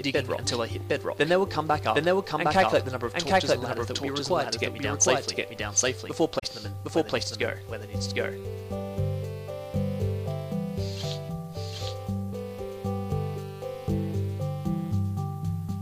digging until they hit bedrock. Then they would come back up and calculate the number of torches and ladders that would be required to get me down safely, before placing them in where they needed to go.